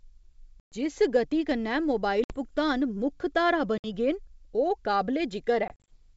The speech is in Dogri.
जिस गति कन्नै मोबाइल भुगतान मुक्ख धारा बनी गे न, ओह् काबले जिकर ऐ।